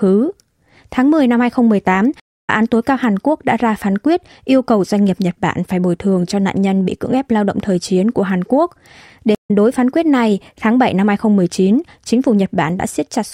khứ. Tháng 10 năm 2018, án tối cao Hàn Quốc đã ra phán quyết yêu cầu doanh nghiệp Nhật Bản phải bồi thường cho nạn nhân bị cưỡng ép lao động thời chiến của Hàn Quốc. Để đối phán quyết này, tháng 7 năm 2019, chính phủ Nhật Bản đã siết chặt